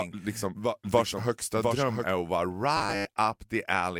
va, liksom, vars högsta dröm är att vara right up the alley